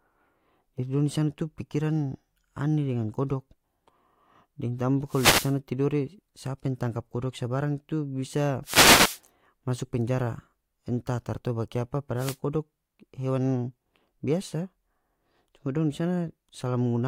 itu dong di sana tu pikiran aneh dengan kodok deng tambah kalu di sana tidore sapa yang tangkap kodok sabarang tu bisa masuk penjara entah taratau bakiapa padahal kodok hewan biasa cuma dong di sana salah